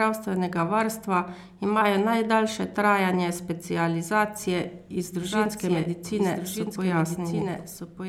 zdravstvenega varstva imajo najdaljše trajanje specializacije iz družinske medicine, so pojasnili.